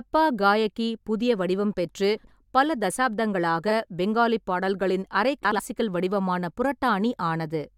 தப்பா காயகி புதிய வடிவம் பெற்று, பல தசாப்தங்களாக பெங்காலி பாடல்களின் அரை கிளாசிக்கல் வடிவமான புரட்டானி ஆனது.